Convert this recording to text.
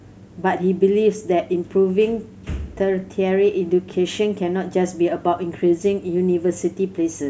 but he believes that improving tertiary education cannot just be about increasing university places